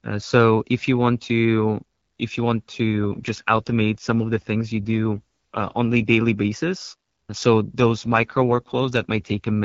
Uh, so if you want to if you want to just automate some of the things you do uh, on the daily basis. So those micro workflows that might take a